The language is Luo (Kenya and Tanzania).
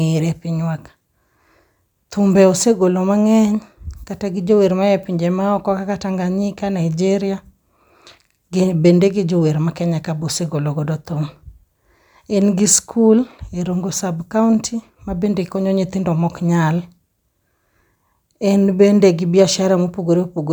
ong'ere e pinywa ka. Thumbe osegolo mang'eny, kata gi jower maya e pinje maoko kaka Tanganyika, Nigeria, bende gi jower ma Kenya ka bosegologo thum. En gi skul e Rongo sub-county, mabende konyo nyithindo moknyal. En bende gi biashara mopogore opogore